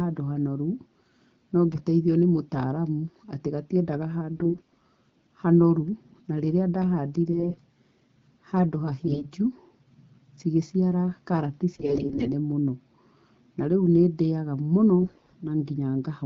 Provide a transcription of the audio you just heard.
handũ hanoru, no ngĩteithio nĩ mũtaaramu atĩ gatiendaga handũ hanoru, na rĩrĩa ndahandire handũ hahĩnju, cigĩciara karati ciarĩ nene mũno. Na rĩu nĩ ndĩaga mũno na nginya ngahona